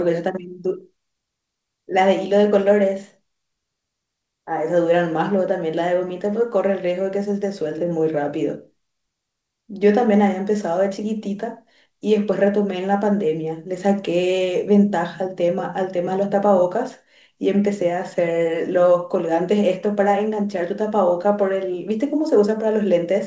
porque eso también, du- las de hilo de colores, a esas duran más, luego también la de gomita, pues corre el riesgo de que se te suelte muy rápido. Yo también había empezado de chiquitita y después retomé en la pandemia. Le saqué ventaja al tema, al tema de los tapabocas y empecé a hacer los colgantes, esto para enganchar tu tapaboca por el, ¿viste cómo se usa para los lentes?